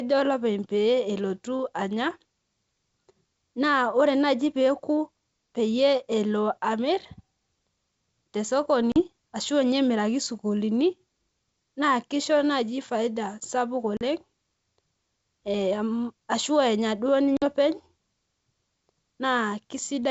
kejo olopeny pee elotu anya naa ore naji peku peyie elo amir tesokoni ashu nye emiraki sukuulini naa kisho naji faida sapuk oleng eem ashu enya duo ninye openy naa kisidai